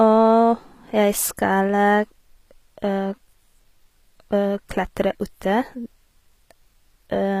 Og jeg skal klatre ute